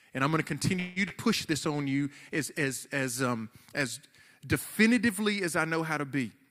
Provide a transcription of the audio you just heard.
and I'm going to continue to push this on you as, as, as, um, as definitively as I know how to be.